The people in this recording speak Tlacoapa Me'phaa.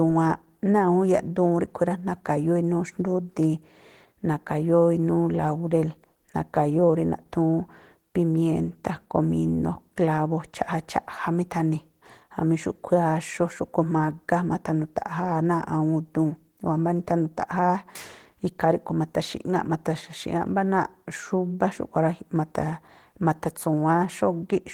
yaꞌduwaanꞌ, náa̱ awúún yaꞌduun ríꞌkhui̱ rá, na̱ka̱yóó inúú xndúdii, na̱ka̱yóó inúú laurél, na̱ka̱yóó rí naꞌthúún pimiéntá, komínó, klávó, cháꞌja cháꞌja má ítha̱ni̱, jamí xúꞌkhui̱ áxú, xúꞌkhui̱ mágá, ma̱tha̱nu̱ta̱ꞌjáá náa̱ꞌ awúún duun. Wámbá nithanu̱ta̱ꞌjáá, ikhaa rúꞌkhui̱ ma̱tha̱xi̱ꞌŋáꞌ, ma̱tha̱xi̱ŋáꞌ mbá náa̱ꞌ xúbá xúꞌkhui̱ rá, ma̱tha̱ ma̱tha̱tsu̱wáán xógíꞌ